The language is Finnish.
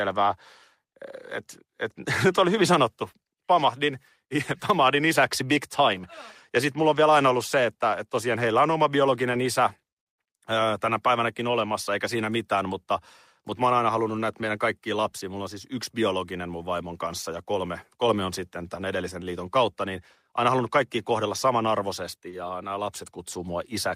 Et, et, nyt oli hyvin sanottu. Pamahdin, pamahdin isäksi big time. Ja sitten mulla on vielä aina ollut se, että et tosiaan heillä on oma biologinen isä tänä päivänäkin olemassa, eikä siinä mitään, mutta, mutta mä oon aina halunnut näitä meidän kaikki lapsia. Mulla on siis yksi biologinen mun vaimon kanssa ja kolme, kolme on sitten tämän edellisen liiton kautta, niin – aina halunnut kaikki kohdella samanarvoisesti ja nämä lapset kutsuu mua